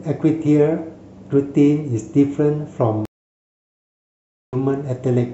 routine is different from human athletes